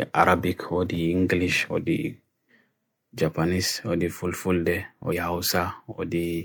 kala langidji